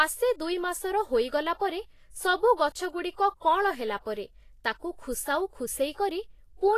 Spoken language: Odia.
ମାସେ ଦୁଇ ମାସର ହୋଇଗଲା ପରେ, ସବୁ ଗଛଗୁଡ଼ିକ କଅଁଳ ହେଲା ପରେ, ତାକୁ ଖୁସାଉ ଖୁସେଇ କରି